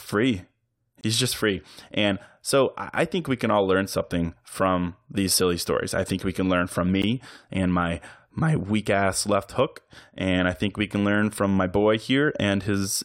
free. He's just free. And so I think we can all learn something from these silly stories. I think we can learn from me and my my weak ass left hook and i think we can learn from my boy here and his